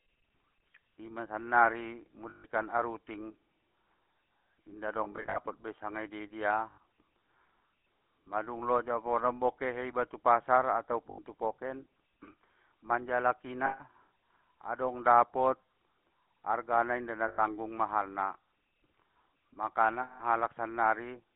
ima sannari muda ikan aruting, inda dong be dapot sanga idia dia, madung loja manombo kehe iba tu pasar atopun tupoken, manjalakina adong dapot argana inda natanggung mahalna, makana alak sannari.